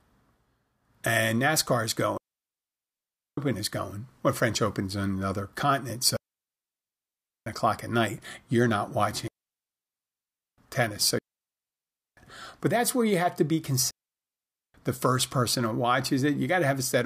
and NASCAR is going Open is going, well, French Open's on another continent. So o'clock at night, you're not watching tennis. So But that's where you have to be consistent. The first person that watches it, you got to have a set